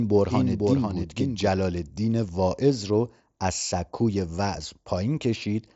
این برهان دین بود که جلال الدین واعظ رو از سکوی وعظ پایین کشید